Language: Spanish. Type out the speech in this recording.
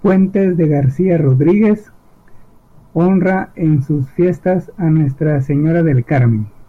Puentes de García Rodríguez honra en sus fiestas a Nuestra Señora del Carmen.